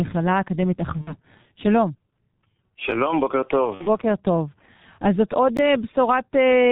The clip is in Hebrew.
במכללה האקדמית אחווה. שלום. שלום, בוקר טוב. בוקר טוב. אז זאת עוד אה, בשורת